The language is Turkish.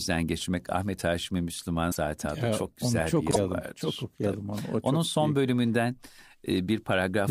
gözden geçirmek. Ahmet Haşimi Müslüman Saati adlı çok güzel çok bir okuyalım, vardır. Çok okuyalım onu. O Onun son büyük. bölümünden e, bir paragrafla